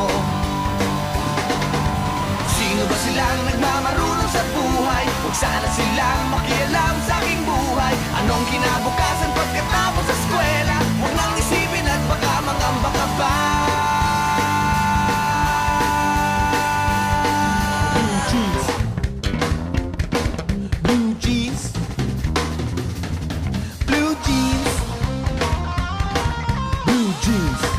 Sino ba silang nagmamarunong sa buhay? Huwag sana silang makialam sa aking buhay Anong kinabukasan pagkatapos Peace.